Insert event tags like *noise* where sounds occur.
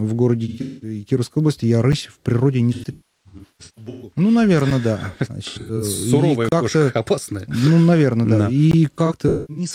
городе Кирове и Кировской области, я рысь в природе не встречал. Угу. Да, слава богу. Ну, наверное, да. *laughs* Значит, э, Суровая кошка, *laughs* опасная. Ну, наверное, да. да. И как-то не